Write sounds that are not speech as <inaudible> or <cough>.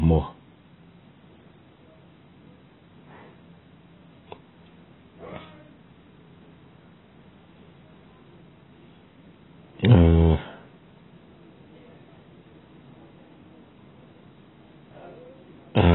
<noise> a